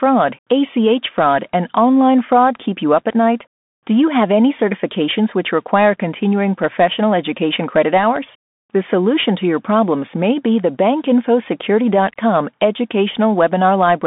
fraud, ACH fraud, and online fraud keep you up at night? Do you have any certifications which require continuing professional education credit hours? The solution to your problems may be the bankinfosecurity.com educational webinar library.